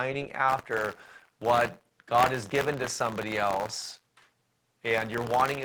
pining after what God is given to somebody else and you're wanting